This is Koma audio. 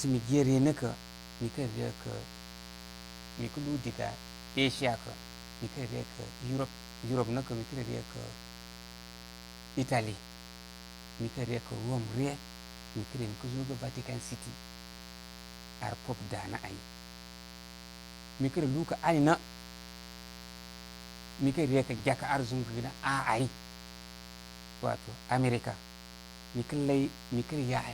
sə mi ge reni nə kə mi kə, mi kə mikə re rekə, mi kə lúúdiga asia kə mikə re rekə, yurob-yurob nə kə mi kə rerekə itali. Mi kə re rekə rome ryə, mi kəre mi kə zógə vatican city ar pope danə ai. Mi kə lúúkə ani nə mi kə re rekə gyakə ar zum gɨnə aa ai wato america. Mikə ləy mi kə ya